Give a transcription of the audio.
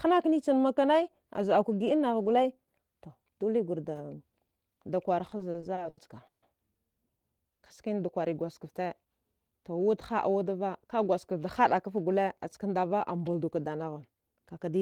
hankini chen makne az'ake gida nagh gule-dule gur de de kwra ha zga sal chka, ski na da kwari gwasgefte, wud handa wd va ka gwasgeft da haɗa kafe gule kaka da yegdi deganagha asthendave a yagdika daganagh kaka da